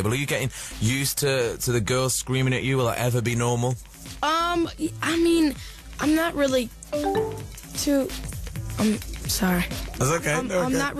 label. Are you getting used to to the girls screaming at you? Will that ever be normal? Um, I mean, I'm not really too. I'm um, sorry. That's okay. I'm, okay. I'm not